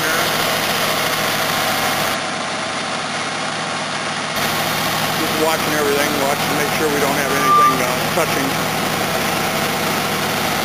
watching everything, watching to make sure we don't have anything uh, touching.